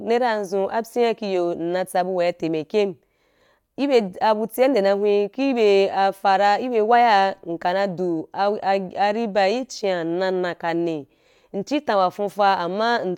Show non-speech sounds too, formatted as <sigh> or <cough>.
nara anzu, apyi ki yu, ina tsabu wa’i itamɛki ibeu abuti’n nde na hweh, ki bye a fa ra, ibe waya ra, nka na duk t t <hesitation> riba i chiya, nna na kani, nchi ta wa fonfa, amma